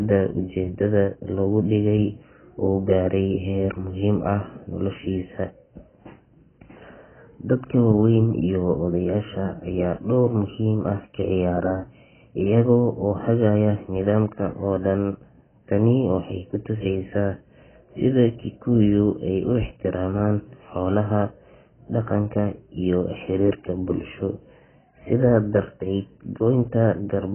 ujeedada looga dhigay uu gaaray heer muhiim ah noloshiisa. Dadka waaweyn iyo odayaasha ayaa door muhiim ah ka ciyaara, iyaga oo hagaya nidaamka oo dhan. Tani waxay ku tusaysaa sida Kikuyu ay u ixtiraamaan xoolaha, dhaqanka iyo xiriirka bulsho. Sidaa darteed, goynta garbah.